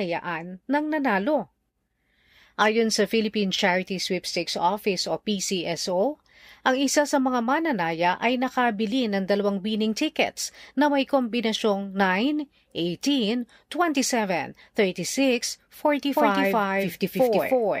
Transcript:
tinayaan ng nanalo. Ayon sa Philippine Charity Sweepstakes Office o PCSO, ang isa sa mga mananaya ay nakabili ng dalawang winning tickets na may kombinasyong 9, 18, 27, 36, 45, 54.